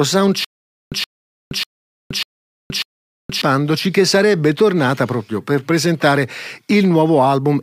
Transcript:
soundcheck anticipandoci che sarebbe tornata proprio per presentare il nuovo album